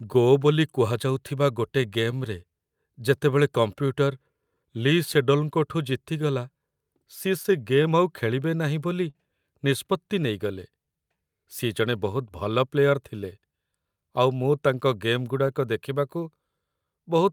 "ଗୋ" ବୋଲି କୁହାଯାଉଥିବା ଗୋଟେ ଗେମ୍‌ରେ, ଯେତେବେଳେ କମ୍ପ୍ୟୁଟର ଲି ସେଡୋଲ୍‌ଙ୍କଠୁ ଜିତିଗଲା, ସିଏ ସେ ଗେମ୍ ଆଉ ଖେଳିବେ ନାହିଁ ବୋଲି ନିଷ୍ପତ୍ତି ନେଇଗଲେ । ସିଏ ଜଣେ ବହୁତ ଭଲ ପ୍ଲେୟର ଥିଲେ ଆଉ ମୁଁ ତାଙ୍କ ଗେମ୍‌ଗୁଡ଼ାକ ଦେଖିବାକୁ ବହୁତ